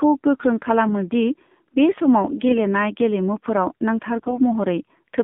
गोख्रों खालामो दि बे समाव गेलेनाय गेलेमुफोराव नांथारगौ महरै